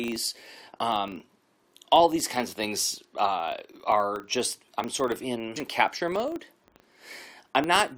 Um, all these kinds of things uh, are just, I'm sort of in, urgent capture mode. I'm not